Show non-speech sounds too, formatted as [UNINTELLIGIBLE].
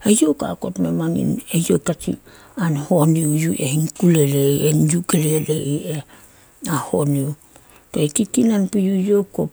Eyouh kao kot meo mangin, eyouh [UNINTELLIGIBLE] a hon yuh yu eh in kulele eh [UNINTELLIGIBLE] a hon yuh. Ai kikinan pu